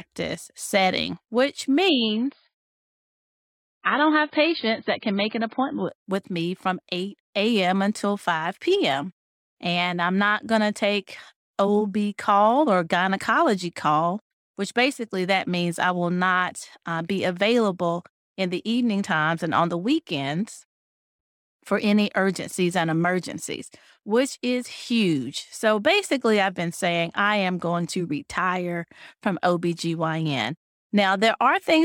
practice setting, which means I don't have patients that can make an appointment with me from 8 a.m. until 5 p.m. And I'm not going to take OB call or gynecology call, which basically that means I will not uh, be available in the evening times and on the weekends for any urgencies and emergencies, which is huge. So basically, I've been saying I am going to retire from OBGYN. Now, there are things